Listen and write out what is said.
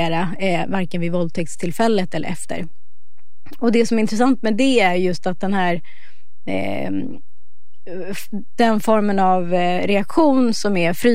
varken vid våldtäktstillfället eller efter. Och Det som är intressant med det är just att den här Eh, den formen av eh, reaktion som är